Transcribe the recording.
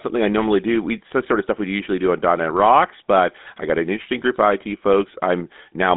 something I normally do. We, it's the sort of stuff we usually do on .NET Rocks, but I got an interesting group of IT folks. I'm now